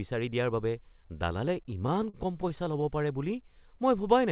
বিচাৰি দিয়াৰ বাবে দালালে ইমান কম পইচা ল'ব পাৰে বুলি মই ভবাই